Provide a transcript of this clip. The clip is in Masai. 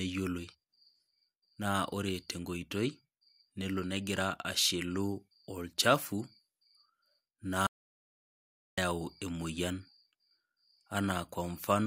nemeyioloi naa ore tenkoitoi nelo negira ashilu olchafu naa neyau emoyiani anaa kwa mfano